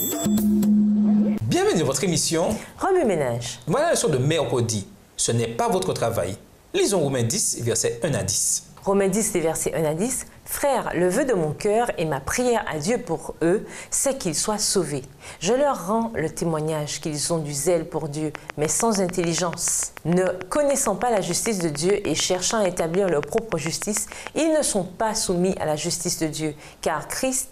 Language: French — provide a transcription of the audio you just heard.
Bienvenue dans votre émission Remue ménage. Voilà la leçon de mercredi. Ce n'est pas votre travail. Lisons Romains 10, versets 1 à 10. Romains 10, 1 à 10. Frères, le vœu de mon cœur et ma prière à Dieu pour eux, c'est qu'ils soient sauvés. Je leur rends le témoignage qu'ils ont du zèle pour Dieu, mais sans intelligence. Ne connaissant pas la justice de Dieu et cherchant à établir leur propre justice, ils ne sont pas soumis à la justice de Dieu, car Christ